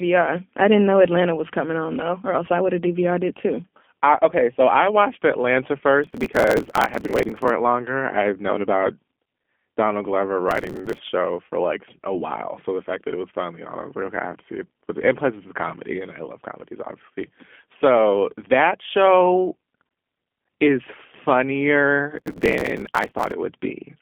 DVR. I didn't know Atlanta was coming on though, or else I would have DVR'd it too. I, okay, so I watched Atlanta first because I had been waiting for it longer. I've known about Donald Glover writing this show for like a while, so the fact that it was finally on, I was like, okay, I have to see it. But and plus, it's a comedy, and I love comedies, obviously. So that show is funnier than I thought it would be.